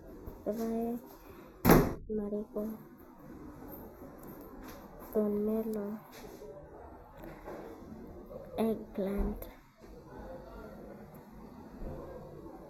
irpaek o apples , thorn melon ,egg plant